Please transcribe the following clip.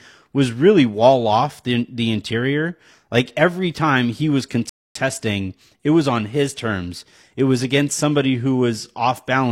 was really wall off the, the interior. Like every time he was contesting, it was on his terms. It was against somebody who was off balance